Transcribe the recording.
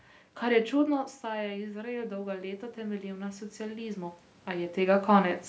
Kar je čudno, saj je izrael dolga leta temeljil na socializmu, a je tega konec.